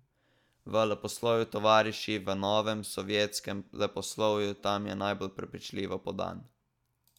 V leposlovju, tovariši, v novem sovjetskem leposlovju, tam je najbolj prepričljivo podan.